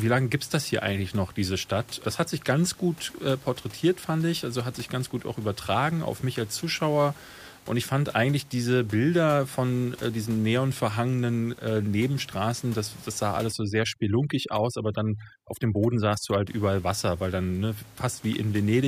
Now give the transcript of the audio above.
wie lange gibt's das hier eigentlich noch, diese Stadt? Das hat sich ganz gut äh, porträtiert, fand ich. Also hat sich ganz gut auch übertragen auf mich als Zuschauer. Und ich fand eigentlich diese Bilder von äh, diesen neonverhangenen äh, Nebenstraßen, das, das sah alles so sehr spelunkig aus, aber dann auf dem Boden sahst du halt überall Wasser, weil dann ne, fast wie in Venedig,